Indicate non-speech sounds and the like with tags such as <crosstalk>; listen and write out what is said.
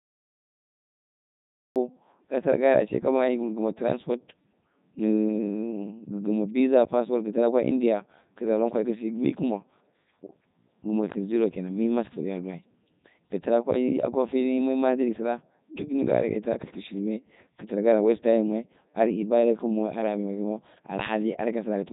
kabo gaatra garaa chai kabongyae gumwa transpot <hesitation> guwu gum mwa bisa gu tra kwa india kug la wula koi kug see mikug mwa <hesitation> gumo surziro kena mima su kug wi ye adaduu gutra fellir maadrik laa duk nagare kathir shir mai gutra kug la waste time nyae adi ibaade kug mwa ada mulmi gi wae alhaali ada sura kug